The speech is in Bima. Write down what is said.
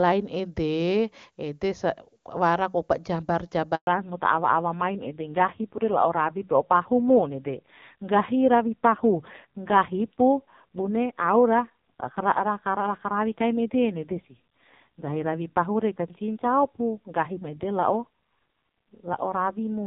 selain ede ede sa wara ku paja jabaran mu ta awa awa main ede nggahi pu re lao rawip lao pahu mu nede nggahi rawi pahu nggahi pu bune au ra kara karawi kaim ede nede sih nggahi rawi pahu re ka ncihi ncao pu nggahim ede lao la'o rawi